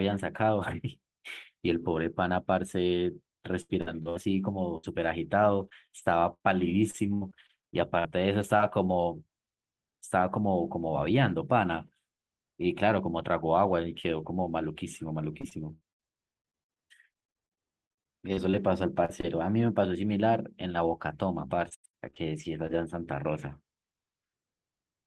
habían sacado. Y el pobre pana, parce, respirando así como súper agitado, estaba palidísimo. Y aparte de eso, estaba como, estaba como, como babeando, pana. Y claro, como tragó agua y quedó como maluquísimo, maluquísimo. Eso le pasó al parcero. A mí me pasó similar en la Bocatoma parce, la que sí es allá en Santa Rosa.